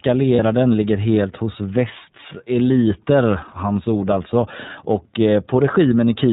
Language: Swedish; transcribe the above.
eskalera den ligger helt hos västs eliter, hans ord alltså, och eh, på regimen i Kiev